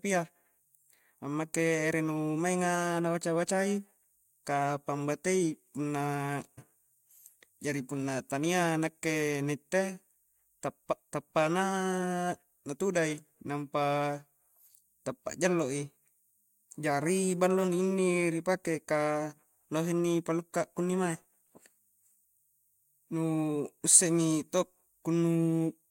capia ammake ere nu maingnga na baca-bacai ka pambatei punna jari punna tania nakke na itte tappa-tappana natuda i nampa tappa jallo i jari ballo ni inni ri pake ka lohe inni palukka kunni mae nu usse mi to kun